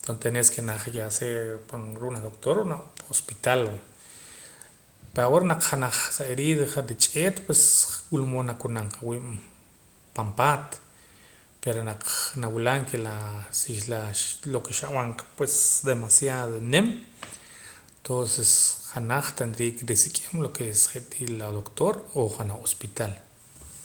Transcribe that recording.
ya tenes ke naja ya sea pan ruu' naj doctor o pan janaj hospital yawoor je' junaj sa herida je' rich'eet pues wila mood nakunam qa awiib' pan paat pero naq nawilam ke laa lo' ke xab'an qa pues demaciado nim tonses janaj tendria ke nrisik'im lo ke es je'tii la doctor o janaj hospital